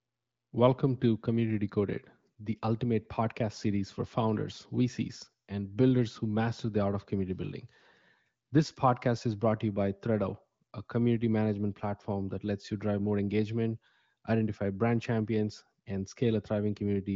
Welcome to Community Decoded, the ultimate podcast series for founders, VCs, and builders who master the art of community building. This podcast is brought to you by Threado, a community management platform that lets you drive more engagement, identify brand champions, and scale a thriving community